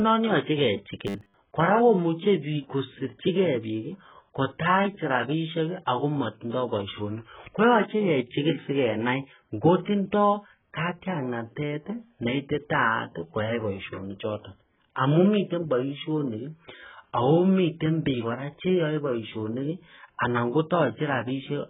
ingunon yoche kechigil kora komuche kosisjigei biik kotach rapisiek Ako motindoi boisionik ingunon yoche kechigil sikobit kenai ingotindoi Katiaknatet ne ititaaat koyai boisioniton amun miten boisionik ako miten biik kora cheyoe boisionik anan kotoche rapisiek